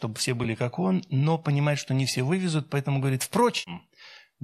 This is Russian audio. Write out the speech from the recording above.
чтобы все были как он, но понимает, что не все вывезут, поэтому говорит, впрочем,